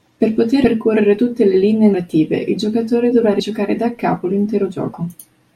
Per poter percorrere tutte le linee narrative, il giocatore dovrà rigiocare daccapo l'intero gioco.